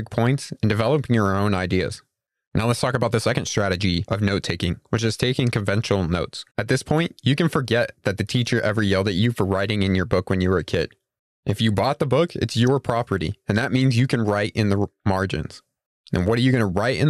points, and developing your own ideas. Now let's talk about the second strategy of note taking, which is taking conventional notes. At this point, you can forget that the teacher ever yelled at you for writing in your book when you were a kid. If you bought the book, it's your property, and that means you can write in the margins. And what are you going to write in